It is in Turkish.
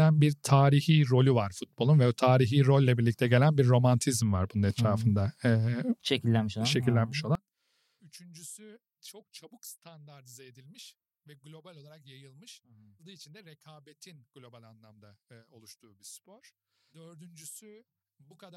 gelen bir tarihi rolü var futbolun ve o tarihi rolle birlikte gelen bir romantizm var bunun etrafında. Hmm. Ee, şekillenmiş olan. Şekillenmiş hmm. olan. Üçüncüsü çok çabuk standartize edilmiş ve global olarak yayılmış. Bunun için de rekabetin global anlamda e, oluştuğu bir spor. Dördüncüsü bu kadar